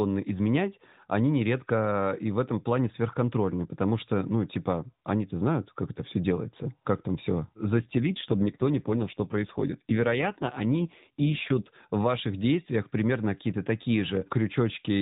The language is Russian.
изменять, они нередко и в этом плане сверхконтрольны, потому что, ну, типа, они-то знают, как это все делается, как там все застелить, чтобы никто не понял, что происходит. И, вероятно, они ищут в ваших действиях примерно какие-то такие же крючочки,